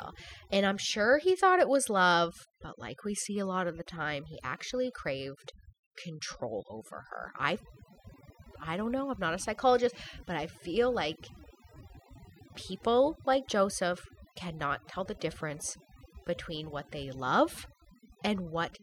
And I'm sure he thought it was love, but like we see a lot of the time, he actually craved control over her. I I don't know, I'm not a psychologist, but I feel like people like Joseph cannot tell the difference between what they love and what